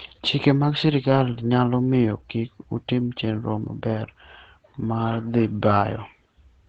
Chike mag sirkal nyalo miyo kik utim chenro maber mar dhi bayo.